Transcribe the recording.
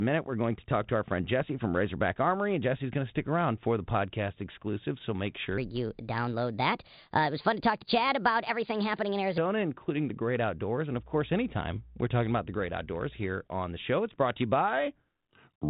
minute, we're going to talk to our friend Jesse from Razorback Armory, and Jesse's going to stick around for the podcast exclusive, so make sure you download that. Uh, it was fun to talk to Chad about everything happening in Arizona, including the great outdoors. And of course, anytime we're talking about the great outdoors here on the show, it's brought to you by.